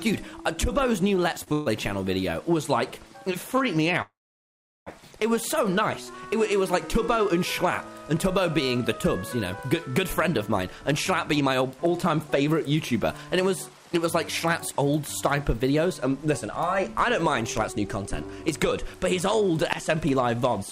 dude, uh, Tubbo's new Let's Play channel video was like... It freaked me out. It was so nice. It, it was like Tubbo and Schlatt. And Tubbo being the Tubbs, you know, good, good friend of mine. And Schlatt being my all-time favorite YouTuber. And it was... It was like Schlatt's old type of videos. And um, listen, I, I don't mind Schlatt's new content. It's good. But his old SMP Live VODs